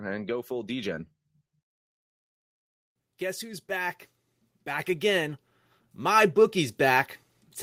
and go full DGen. Guess who's back? Back again. My bookie's back.